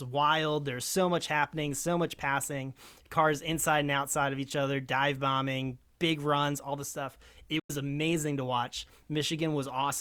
wild. There's so much happening, so much passing, cars inside and outside of each other, dive bombing, big runs, all the stuff. It was amazing to watch. Michigan was awesome